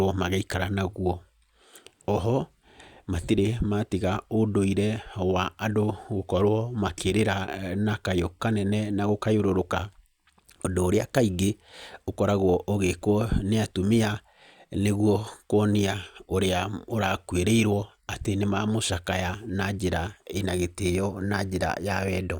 magĩikara naguo. Oho matirĩ matiga ũndũire wa andũ gũkorwo makĩrĩra na kayũ kanene na gũkayũrũrũka ũndũ ũrĩa kaingĩ ũkoragwo ũgĩkwo nĩ atumia nĩguo kuonia ũrĩa ũrakũĩrĩirwo atĩ nĩmamũcakaya na njĩra ĩna gĩtĩyo na njĩra ya wendo.